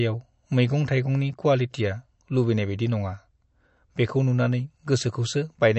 मैगं-थाइगंनि क्वालिटिया लुबैनाय बायदि नङा, बेखौ नुनानै गोसोखौसो बायनाय